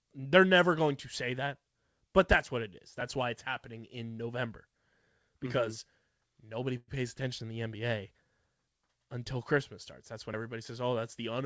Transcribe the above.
They're never going to say that, but that's what it is. That's why it's happening in November, because mm-hmm. nobody pays attention in the NBA until Christmas starts. That's when everybody says, "Oh, that's the